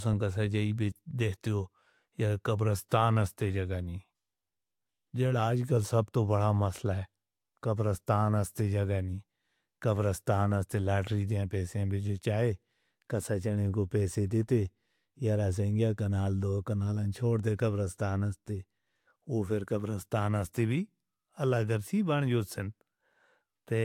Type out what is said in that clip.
سنکسا جی بھی دہتیو یا قبرستانستے جگانی جد آج کل سب تو بڑھا مسل ہے قبرستانستے جگانی قبرستانستے لاتری دیا پیسیں بجی چاہے قبرستانے گو پیسے دیتے یا رازیں گیا کنال دو کنالیں چھوڑ دے قبرستانستے او پھر قبرستانستے بھی اللہ درسی بان یوتسن دے